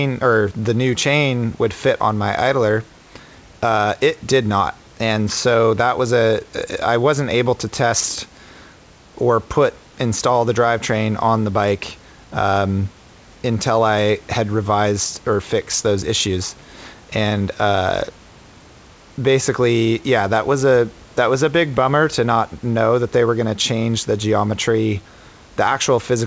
or the new chain would fit on my idler, uh, it did not and so that was a I wasn't able to test or put install the drivetrain on the bike um, until I had revised or fixed those issues, and uh, basically, yeah, that was a that was a big bummer to not know that they were going to change the geometry, the actual physical